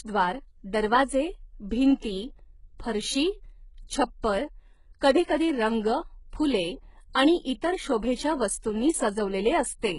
प्रवेशद्वार, दरवाजे, भिंती, फरशी, छप्पर कधीकधी रंग, फुले आणि इतर शोभेच्या वस्तूंनी सजवलेले असते.